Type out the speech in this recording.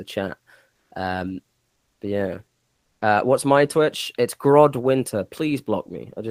chat. Um, but yeah, uh, what's my Twitch? It's Grod Winter. Please block me. I